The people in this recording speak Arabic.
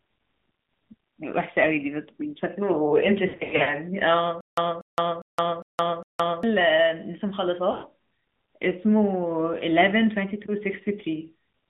وحشه قوي دي بس شكله انترستنج يعني اه آه، لسه مخلصاه اسمه 112263